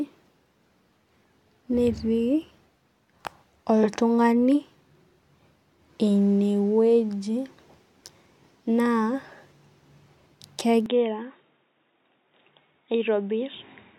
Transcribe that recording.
netii oltung'ani ine wueji, naa kegira aitobir